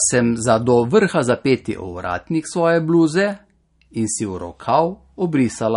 sem za do vrha zapeti ovratnik svoje bluze in si v rokav obrisala